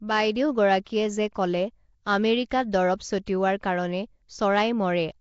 বাইদেউগৰাকীয়ে যে কলে আমেৰিকাত দৰব ছটিওৱাৰ কাৰণে চৰাই মৰে